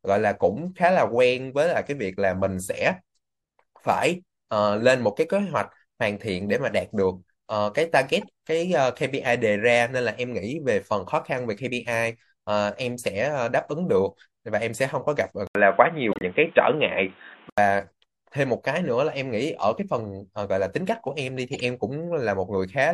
gọi là cũng khá là quen với là cái việc là mình sẽ phải ờ, lên một cái kế hoạch hoàn thiện để mà đạt được ờ, cái target cái ờ, KPI đề ra nên là em nghĩ về phần khó khăn về KPI ờ, em sẽ ờ, đáp ứng được và em sẽ không có gặp gọi là quá nhiều những cái trở ngại và thêm một cái nữa là em nghĩ ở cái phần ờ, gọi là tính cách của em đi thì em cũng là một người khá